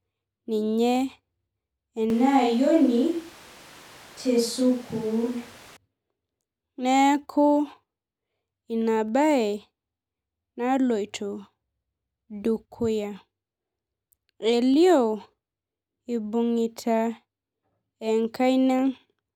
ninye emaayioni tesukul neaku inabae naloito dukuya elio ibungita enkaina